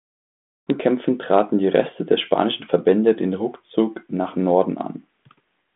Nach harten Kämpfen traten die Reste der spanischen Verbände den Rückzug nach Norden an.